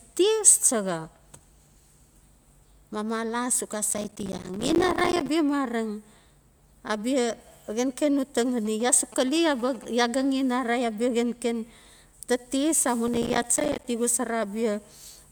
tes chaxa, mama ala a suk asaiti ya yen arari abia marang abia xenxen uta xani, la suk xale ya ga xen arai, abia xenxen ta tes amuina ya cha ya xosora abia